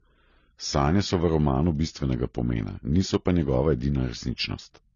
Sanje so v romanu bistvenega pomena, niso pa njegova edina resničnost.